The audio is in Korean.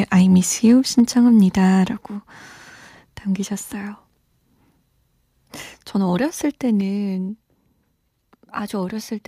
I miss you 신청합니다. 라고 남기셨어요. 저는 어렸을 때는 아주 어렸을